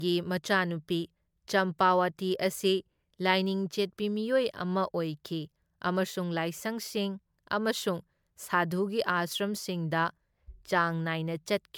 ꯃꯆꯥꯅꯨꯄꯤ, ꯆꯝꯄꯥꯋꯇꯤ ꯑꯁꯤ ꯂꯥꯏꯅꯤꯡ ꯆꯦꯠꯄꯤ ꯃꯤꯑꯣꯏ ꯑꯃ ꯑꯣꯏꯈꯤ ꯑꯃꯁꯨꯡ ꯂꯥꯏꯁꯪꯁꯤꯡ ꯑꯃꯁꯨꯡ ꯁꯥꯙꯨꯒꯤ ꯑꯥꯁ꯭ꯔꯝꯁꯤꯡꯗ ꯆꯥꯡ ꯅꯥꯏꯅ ꯆꯠꯈꯤ꯫